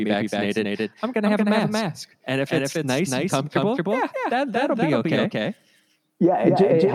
may be vaccinated. I'm gonna have a mask. And if it's nice and comfortable, yeah, that that'll be okay yeah, it,